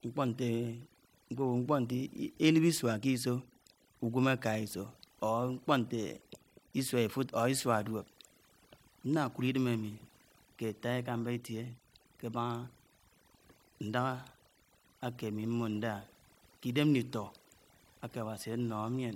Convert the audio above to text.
nḱpo nt́e élip ísua ḱe iso ugwem áka iso or nkpo nts Isua efud or isua duop, ńńa kúd ídem ámi ke ata ékámbá ítie keb́ana ńdaha áke ámi mmoho ndá, idem nlito aké Awasi, anoho, yien,